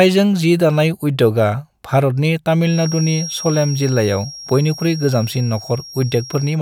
आखाइजों जि-दानाय उद्योगआ भारतनि तामिलनाडुनि सलेम जिल्लायाव बयनिख्रुइ गोजामसिन नखर उद्योगफोरनि